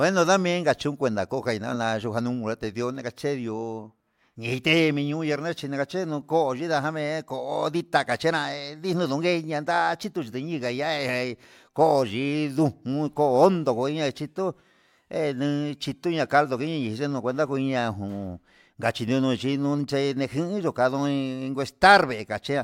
Bueno ndamei ngayunka nakokaina na nayojanin ndemete ndi'ó nikache ndi'ó, ité iniu nanrachi na'a kache koo yunajan me'e koo ditá kachena nain junduje nada'a chítu nuchiji nada'a hei koo yidu unkoon ondoña chito'o e lu chitoña caldo, ngueñiñi xeno kuenta nguña'a ajun ngachinunu chindo nujé he ne jin nun kandoi iin cuentar inkaché ña'a